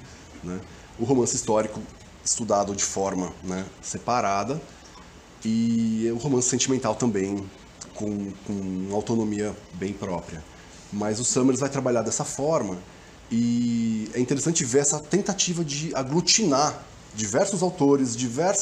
Né? o romance histórico estudado de forma né, separada e o romance sentimental também com, com autonomia bem própria. Mas o Summers vai trabalhar dessa forma e é interessante ver essa tentativa de aglutinar diversos autores, diversas